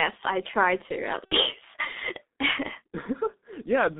yes, I try to at least. yeah, it's